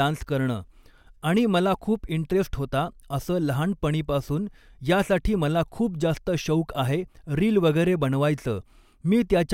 dance करणं आणि मला खूप इंटरेस्ट होता असं लहानपणीपासून यासाठी मला खूप जास्त शौक आहे रील वगैरे बनवायचं मी त्याच्यावर